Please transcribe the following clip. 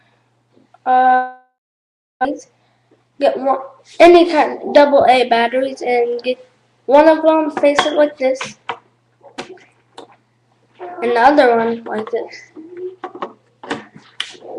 uh, batteries, get one, any kind, double A batteries, and get one of them faces like this, and the other one like this.